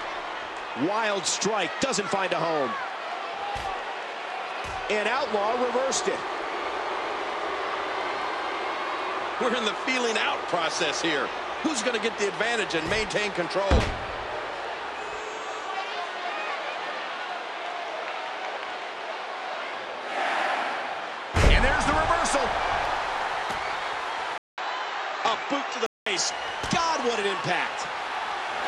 Wild strike doesn't find a home. And Outlaw reversed it. We're in the feeling out process here. Who's going to get the advantage and maintain control? boot to the face. God, what an impact.